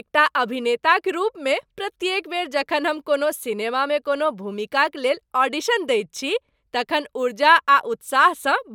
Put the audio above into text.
एकटा अभिनेताक रूपमे प्रत्येक बेर जखन हम कोनो सिनेमामे कोनो भूमिकाक लेल ऑडिशन दैत छी तखन ऊर्जा आ उत्साहसँ